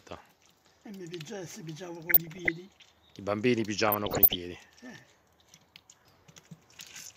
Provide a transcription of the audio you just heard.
E mi pigiavo, pigiavo con i piedi. I bambini pigiavano con i piedi. Eh.